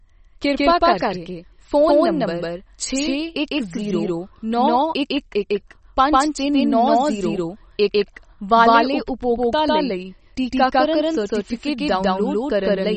ਕਿਰਪਾ ਕਰਕੇ ਫ਼ੋਨ ਨੰਬਰ ਛੇ ਇੱਕ ਜ਼ੀਰੋ ਨੌ ਇੱਕ ਇੱਕ ਪੰਜ ਤਿੰਨ ਨੌ ਜ਼ੀਰੋ ਇੱਕ ਵਾਲੇ ਉਪਭੋਗਤਾ ਲਈ ਟੀਕਾਕਰਨ ਸਰਟੀਫਿਕੇਟ ਡਾਊਨਲੋਡ ਕਰਨ